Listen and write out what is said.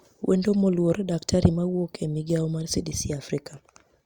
Wenido moluor Dkt mawuoke e migao mar CDCafrika